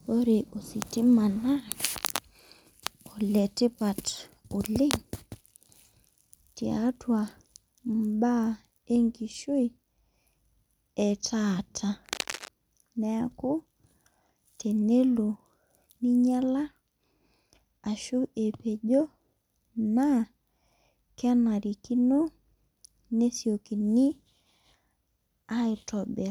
ore ositima naa s ole tipat oleng. tiatha Ibaa enkishui etaata. niaki tenelo ningiala ashu epejo. naa kenarikino nesiokini aitobir